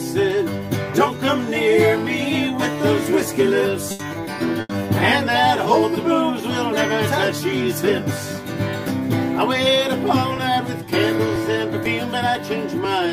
said, don't come near me with those whiskey lips. And that hold the booze will never touch these hips. I wait upon